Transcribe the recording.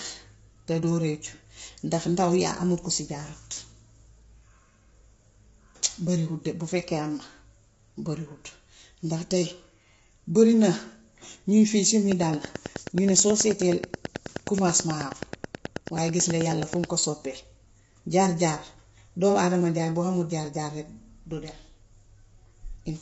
te doo réccu ndax ndaw yaa hamut ku si jaarut, bariwul de bu fekkee am na bariwut ndax tay barina ñiy fiy summi dàll, ñu ne soo seetee commencement waaya gis nga yàlla fum ko soppee. Jaar-jaar. Doom-aadama njaay bu hamut jaar-jaar rekk du dem. Il